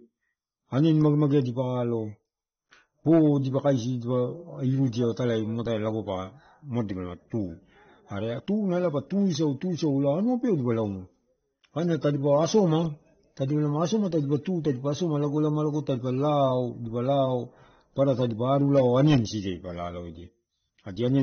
Aniani magea dipa alo, bo dipa kaisi dipa irudia italai muatai lago pa umado dipalama tu are tuna ela pa tuisau tuisau ela anua beau dipalauma kaina tadipa asoma tadipalama asoma tadi, pa, tu tadipalama asoma ela ma lago ela taadipa lao, lao dipa lao papara tadipa aru lalau ela aniani isidia dipa lalauedia adi aniani